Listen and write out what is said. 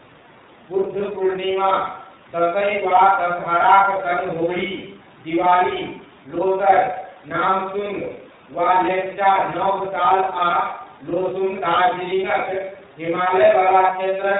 बुद्ध पूर्णिमा, दशईं वा दशहराक सङ्ग होरी, दिवाली, लोसर, नामसूंग वा लेपचा नब साल आ लोसूंग दार्जिलिंगक हिमालयवला क्षेत्रक